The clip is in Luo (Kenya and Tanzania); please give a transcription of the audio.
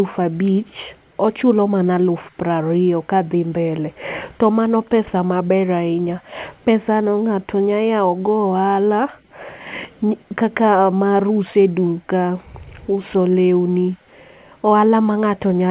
aluf abich ochulo mana aluf piero ariyo ka dhi mbele .To mano pesa ma ber ainya. Pesa no ng'ato nya yawo go ohala kaka mar uso e duka uso lewni ohala ma ng'ato nya